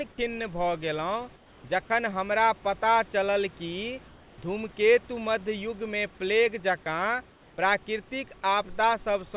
खिन्न भऽ गेलहुँ जखन हमरा पता चलल कि धूमकेतु मध्य युगमे प्लेग जकाँ प्राकृतिक आपदासभसँ